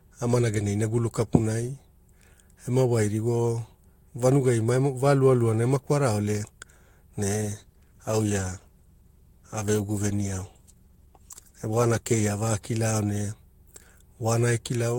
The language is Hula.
amana gena inagulu kapunai, ema wai rig o vanugana vaa lualua ema kwara ole ne au ia aveuga veniao, vewala kei aakilao ne aonai ekilao